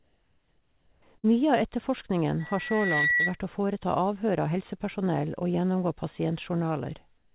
Mye av etterforskningen har så langt vært å foreta avhør av helsepersonell og gjennomgå pasientjournaler.